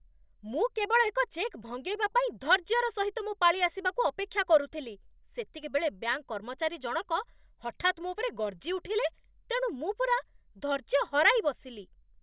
ମୁଁ କେବଳ ଏକ ଚେକ୍ ଭଙ୍ଗେଇବା ପାଇଁ ଧୈର୍ଯ୍ୟର ସହିତ ମୋ ପାଳି ଆସିବାକୁ ଅପେକ୍ଷା କରୁଥିଲି, ସେତିକିବେଳେ ବ୍ୟାଙ୍କ କର୍ମଚାରୀ ଜଣକ ହଠାତ୍ ମୋ ଉପରେ ଗର୍ଜି ଉଠିଲେ, ତେଣୁ ମୁଁ ପୂରା ଧୈର୍ଯ୍ୟ ହରାଇ ବସିଲି।